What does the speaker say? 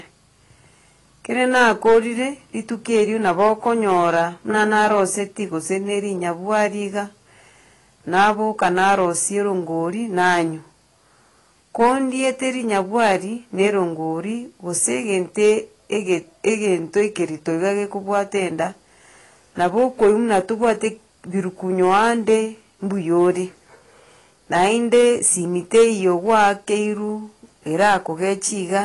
Kere nakorire rituko erio nabo okonyora muna narosetie gose na erinyabwari iga, naboka narosia erongori nanywa. Kondiete rinyabwari na erongori gose egente ege egento ekerito iga gekobwata enda, nabo okoigwa muna tobwati birukunyo ande mbuyore. Naende simi teiyo gwaakeirwu, erakogechie iga,